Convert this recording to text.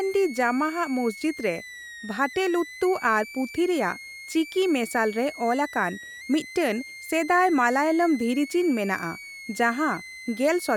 ᱡᱩᱢᱩ'ᱟᱦ ᱢᱚᱥᱡᱤᱫ ᱨᱮ ᱵᱷᱟᱴᱮᱞᱩᱛᱛᱩ ᱟᱨ ᱯᱩᱛᱷᱤ ᱨᱮᱭᱟᱜ ᱪᱤᱠᱤ ᱢᱮᱥᱟᱞ ᱨᱮ ᱚᱞ ᱟᱠᱟᱱ ᱢᱤᱫᱴᱟᱝ ᱥᱮᱫᱟᱭ ᱢᱟᱞᱟᱭᱟᱢ ᱫᱷᱤᱨᱤᱪᱤᱱ ᱢᱮᱱᱟᱜᱼᱟ ᱡᱟᱦᱟ ᱑᱐